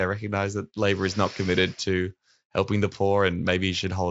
recognize that Labor is not committed to helping the poor and maybe he should hold